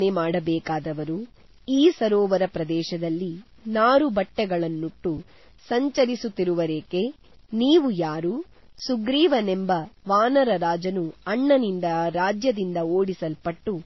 ಮಾಡಬೇಕಾದವರು ಈ ಸರೋವರ ಪ್ರದೇಶದಲ್ಲಿ ನಾರುಬಟ್ಟೆಗಳನ್ನುಟ್ಟು ಸಂಚರಿಸುತಿವರೇಕೆ ನೀವು ಯಾರು ಸುಗ್ರೀವನೆಂಬ ವಾನರ ರಾಜನು ಅಣ್ಣನಿಂದ ರಾಜ್ಯದಿಂದ ಓಡಿಸಲ್ಪಟ್ಟು